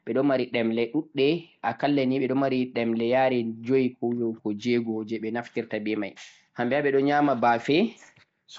Ɓe mari ɗemle ɗuɗɗe akalla ni ɓe ɗo mari ɗemle yari joi ko yahugo je'go je ɓe ɗo naftira be mai. Hamɓe ma ɓe ɗo nyama ba'fe